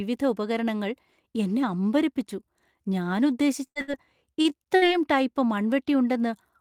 വിവിധ ഉപകരണങ്ങൾ എന്നെ അമ്പരപ്പിച്ചു. ഞാൻ ഉദ്ദേശിച്ചത്, ഇത്രയും ടൈപ്പ് മണ്‍വെട്ടി ഉണ്ടെന്ന്